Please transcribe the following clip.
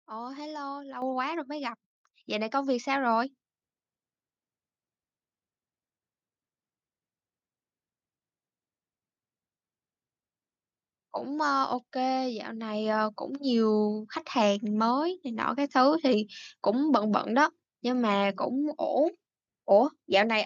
Ồ, hello, lâu quá rồi mới gặp. Dạo này công việc sao rồi? Cũng ờ, ok, dạo này ờ, cũng nhiều khách hàng mới này nọ cái thứ thì cũng bận bận đó, nhưng mà cũng ổn. Ủa, dạo này